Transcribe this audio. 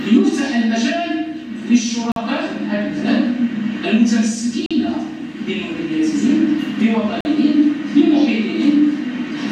ليوسع المجال للشركاء هكذا المتمسكين بملكيتهم بوطنهم بمحيطهم